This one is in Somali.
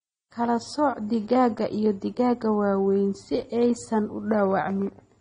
Kala sooc digaagga iyo digaagga waaweyn si aysan u dhaawacmin.